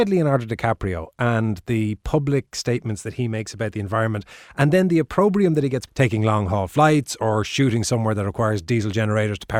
about Leonardo DiCaprio and the public statements that he makes about the environment, and then the opprobrium that he gets taking long haul flights or shooting somewhere that requires diesel generators to power